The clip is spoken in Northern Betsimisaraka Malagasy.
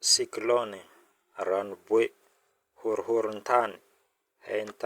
siklonigny, ranoboe, horohorontany, haintany